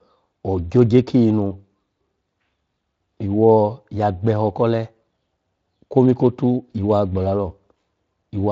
ogyo gye kiyinu, iwo ya gbeho kole, komi kotu iwo ya gbola lo, iwo